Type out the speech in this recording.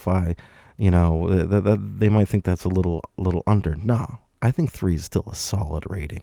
qualify." You know that, that they might think that's a little little under. No, I think three is still a solid rating.